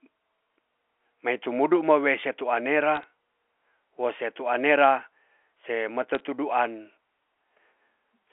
mei tumudu ma wei se tua nera wo se tua nera se metetu duan